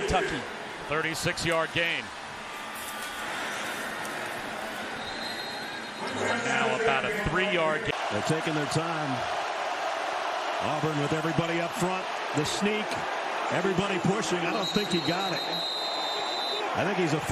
Kentucky. 36-yard gain. now about a three-yard gain. They're taking their time. Auburn with everybody up front. The sneak. Everybody pushing. I don't think he got it. I think he's a